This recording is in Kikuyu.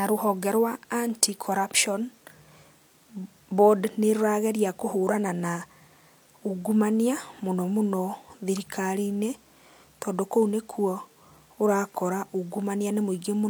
rũhonge rwa Anti-Corruption Board nĩrũrageria kũhũrana na ungumania, mũno mũno thirikari-inĩ, tondũ kũu nĩkuo ũrakora ungumania nĩ mũingĩ